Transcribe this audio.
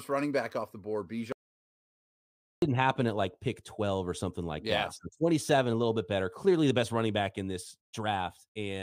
running back off the board, Bijan didn't happen at like pick 12 or something like yeah. that. So 27, a little bit better. Clearly the best running back in this draft, and